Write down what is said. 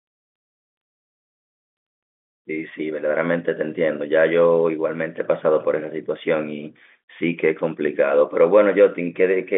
Sí, sí, verdaderamente te entiendo. Ya yo igualmente he pasado por esa situación y sí que es complicado. Pero bueno, Jotin, qué, de-